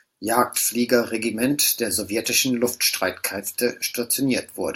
Jagdfliegerregiment" der sowjetischen Luftstreitkräfte stationiert wurde.